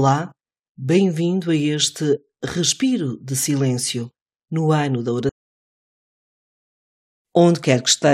Olá, bem-vindo a este respiro de silêncio no ano da oração. Onde quer que